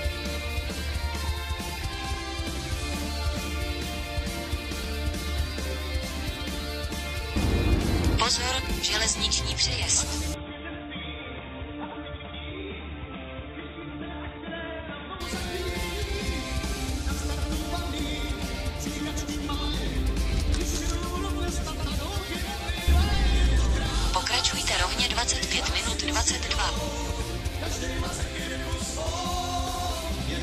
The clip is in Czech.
Pozor, železniční přejezd.